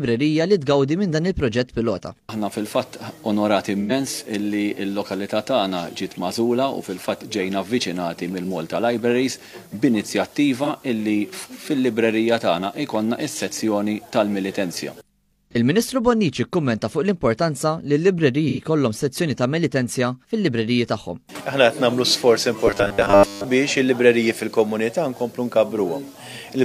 librerija li tgawdi minn dan il-proġett pilota. Aħna fil-fatt onorat immens illi l-lokalità tagħna ġiet mażula u fil-fatt ġejna avviċinati mill-Malta Libraries b'inizjattiva illi fil-librerija tagħna ikonna is-sezzjoni tal-militenzja. Il-Ministru Bonnici kummenta fuq l-importanza li l-libreriji kollom sezzjoni ta' militenzja fil-libreriji tagħhom. Aħna qed nagħmlu sforz importanti ħafna biex il-libreriji fil-komunità nkomplu nkabruhom.